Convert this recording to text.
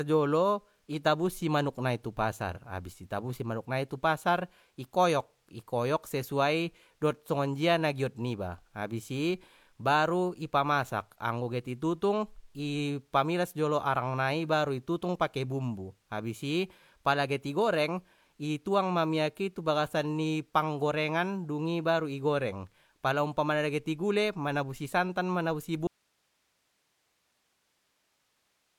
parjolo i tabusi manuk nai tu pasar habis i tabusi manuk nai tu pasar i koyok i koyok sesuai dot songonjia na giot niba abis i baru i pamasak anggo get i tutung i pamilas jolo arang nai baru i tutung pake bumbu abis i pala get i goreng i tuang ma miyaki tu bagasan panggorengan dungi baru i goreng pala umpamana get i gule manabusi santan manabusi manuk